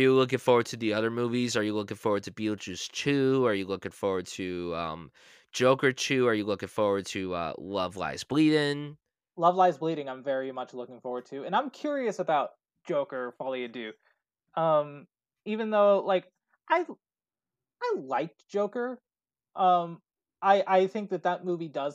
you looking forward to the other movies? Are you looking forward to Beetlejuice Two? Are you looking forward to um, Joker Two? Are you looking forward to uh, Love Lies Bleeding? Love Lies Bleeding, I'm very much looking forward to, and I'm curious about Joker Folie à Deux. Um, even though like I I liked Joker, um, I I think that that movie does